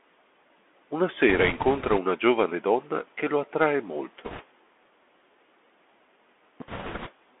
Una sera incontra una giovane donna che lo attrae molto.